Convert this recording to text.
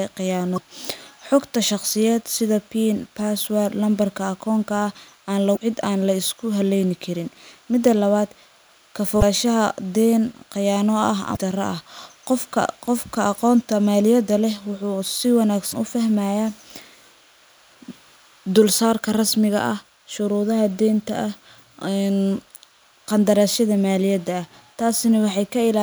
qayaanadha. Xoqta shaqsiyed sidha pin, password ,nambarka akoonka aan cid aan laiskuhaleyni Karin . Mida labaad kafogaashaha deen qayaano ah dara ah. Qofka aqoonta maaliyada leh wuxu si wanaagsan ufahmayaa dulsaarka rasmiga ah shurudhaha denta ah qandaraayadha maaliyada ah taas neh waxey